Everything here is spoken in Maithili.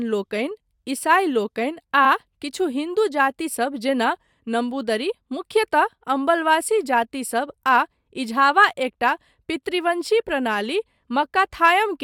ईसाईलोकनि आ किछु हिन्दू जातिसब जेना नम्बूदरी, मुख्यतः अम्बलवासी जातिसब आ एझावा एकटा पितृवंशी प्रणाली, मक्काथायमकेँ